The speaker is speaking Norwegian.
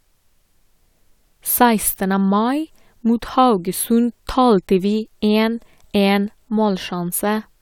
16. mai mot Haugesund talte vi 1 - én - målsjanse.